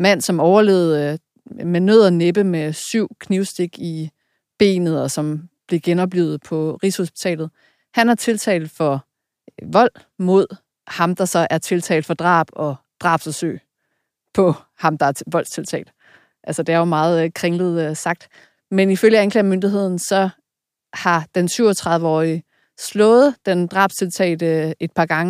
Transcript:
mand, som overlevede øh, med nød og næppe med syv knivstik i benet, og som blev genoplevet på Rigshospitalet, han er tiltalt for øh, vold mod ham, der så er tiltalt for drab og drabsforsøg på ham, der er voldstiltalt. Altså, det er jo meget øh, kringlet sagt. Men ifølge anklagemyndigheden, så har den 37-årige slået den drabstiltagte øh, et par gange